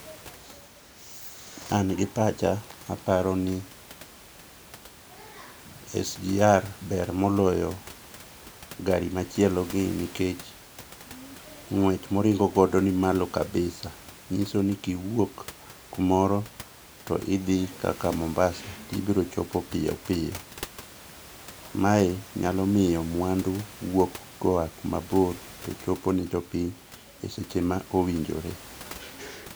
An gi pacha aparo ni SGR ber moloyo gari machielogi nikech ng'wech moringo godo nimalo kabisa ng'iso ni kiwuok kumoro to idhi kaka Mombasa ibrochopo piyo piyo. Mae nyalo miyo mwandu wuok koa kumabor to chopo ne jopiny e seche ma owinjore.